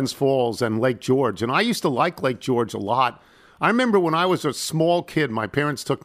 Falls and Lake George, and I used to like Lake George a lot. I remember when I was a small kid, my parents took